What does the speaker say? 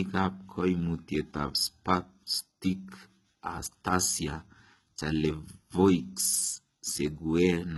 koimutietab Spastic ataxia Charlevoix Saguenay